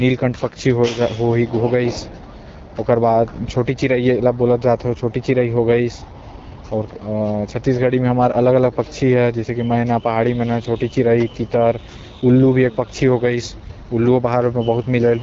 जायल।